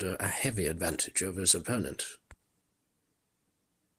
a heavy advantage over his opponent.